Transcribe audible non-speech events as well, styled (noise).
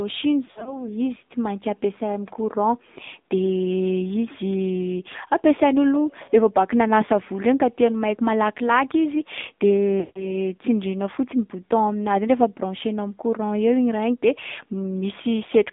brushing zao, izy tsy maintsy ampesay am'courant. De izy ampesain’olo (noise) rehefa baka nanasa volo iny ka tiàny maiky malakilaky izy, de (hesitation) tsindriana fotsiny bouton amin’azy iny. Rehefa brancher-na amin’courant eo igny raha iny de misy setroky